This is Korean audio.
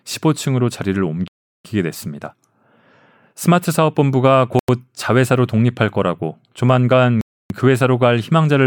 15층으로 자리를 옮기게 됐습니다. 스마트 사업본부가 곧 자회사로 독립할 거라고 조만간 그 회사로 갈 희망자를